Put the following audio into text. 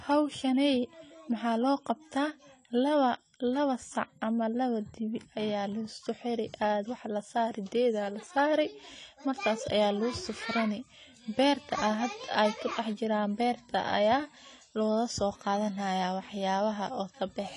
Hawshaney maxa loo qabtaa lawa sac ama lawa dibi ayaa lisku xiri geedaa la saari ,markaas ayaa lagusii furani beerta ay hadda ku dhax jiraan ,beerta ayaa looga soo qadanayaa wax yabaha oo ka baxe.